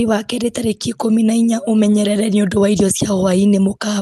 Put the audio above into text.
wa kerĩ tarĩki ikũmi na inya ũmenyerere nĩ ũndũ wa irio cia hwaĩ-inĩ mũkawa-inĩ